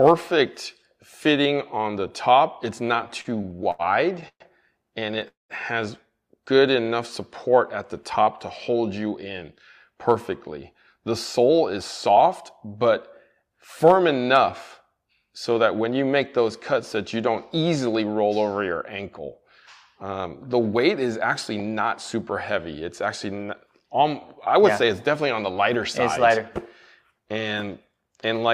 perfect fitting on the top. It's not too wide and it has good enough support at the top to hold you in perfectly. The sole is soft, but firm enough so that when you make those cuts that you don't easily roll over your ankle. Um, the weight is actually not super heavy. It's actually, not, um, I would yeah. say it's definitely on the lighter side. It's lighter. And and like